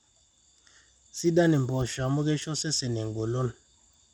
sidan impoosho ama keisho osesen eng'olon